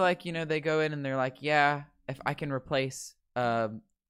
like you know they go in and they're like, yeah, if I can replace um